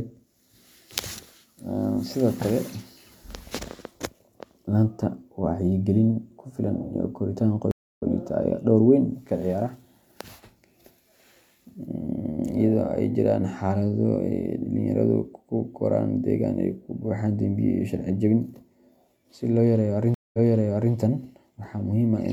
Sidoo kale, la’aanta wacyigelin ku filan iyo koritaan qoys oo liita ayaa door weyn ka ciyaara, iyadoo ay jiraan xaalado ay dhalinyaradu ku koraan deegaan ay ka buuxaan dembiyo iyo sharci jebin. Si loo yareeyo arrintan, waxaa muhiim ah in